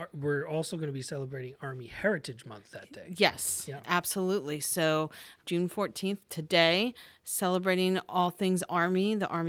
we're also going to be celebrating Army Heritage Month that day. Yes. Yeah. Absolutely. So June 14th today, celebrating all things Army, the Army